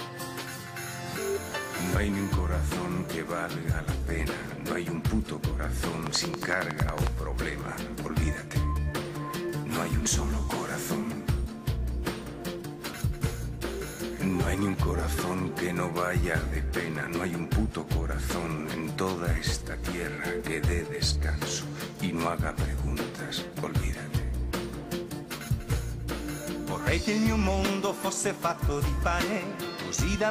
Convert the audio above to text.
No hay ni un corazón que valga la pena, no hay un puto corazón sin carga o problema, olvídate. No hay un solo corazón. No hay ni un corazón que no vaya de pena, no hay un puto corazón en toda esta tierra que dé descanso y no haga preguntas, olvídate. Vorrei che il mio mundo fosse fatto di pane così da